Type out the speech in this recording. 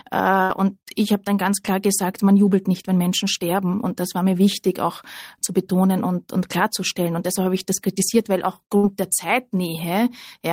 Äh, und ich habe dann ganz klar gesagt, man jubelt nicht, wenn Menschen sterben. Und das war mir wichtig auch zu betonen und, und klarzustellen. Und deshalb habe ich das kritisiert, weil auch aufgrund der Zeitnähe